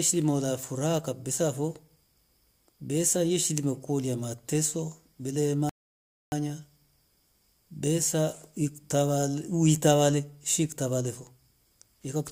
Taishi mara furaha kabisa vo besa yeshilima kolia mtaeso bile imanya besa uktav uitawale shif kutavalevo ikakutawala